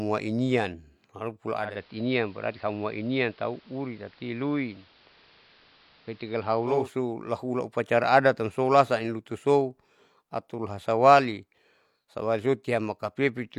haumua inian harup adat inian berarti hamua inian tahu uli tati luin tati kalo haulo sula upacara adat amsolasa nilutu sou atur hasawali, hasawali so siam makapepetila